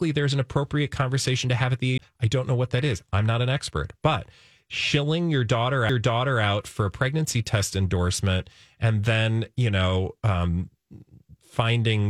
there's an appropriate conversation to have at the age I don't know what that is. I'm not an expert, but shilling your daughter out for a pregnancy test endorsement and then, you know, um, finding